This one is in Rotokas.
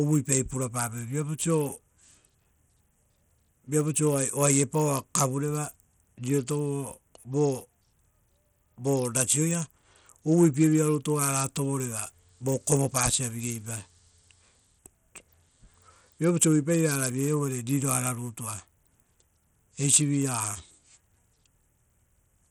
avupai purapape, viapau oisio oaiepao oa kavureva riroto vo rasioia; uvuipievira rutu oara tovoreva vo rasioia vigeipa viapau oisio uvuipai vara vieia uvare riroarutua.